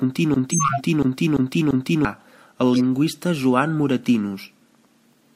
continuada el lingüista Joan Moratinos.